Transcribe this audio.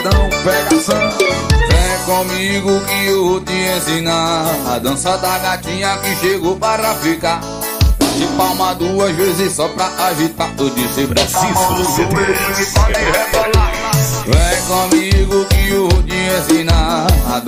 pegação Vem comigo que eu vou te ensinar A dança da gatinha que chegou para ficar de palma duas vezes só pra agitar. Eu disse tá Brasil, Vem comigo ensinar A